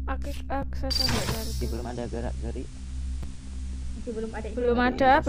Akses akses ambek kartu. Belum ada gerak-gerik. Masih belum ada. Belum ada,